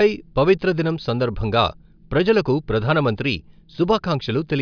పవిత్ర దినం సందర్భంగా ప్రజలకు ప్రధానమంత్రి శుభాకాంక్షలు